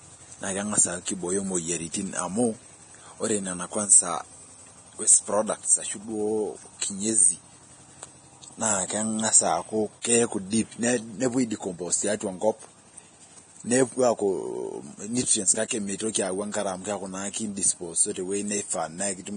naa keng'as aaku kibooyo imoyiaritin amu ore nena kwanza waste products ashu duo kinyezi naa keng'as aaku keeku deep nepuo ae decompose tiatua enkop nepuo aaku nutrients kake meitoki aawu enkare amu keeku naa kindisposo tewuei neifaa nakitum